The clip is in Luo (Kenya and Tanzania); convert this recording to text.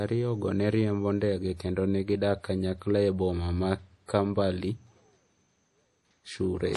ariyogo ne gin riembo ndege kendo ne gidak kanyakla e boma ma Camberley, Surrey.